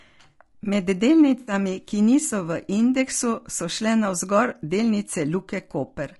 Med delnicami, ki niso v indeksu, so šle navzgor delnice Luke Koper.